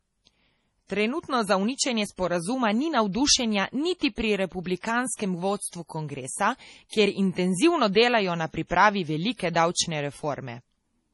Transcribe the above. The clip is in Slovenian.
Trenutno za uničenje sporazuma ni navdušenja niti pri republikanskem vodstvu kongresa, kjer intenzivno delajo na pripravi velike davčne reforme.